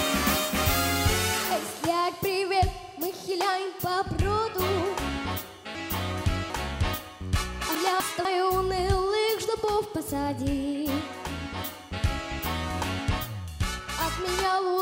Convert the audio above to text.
разделяем по броду оставляю унылых жнобов позади От меня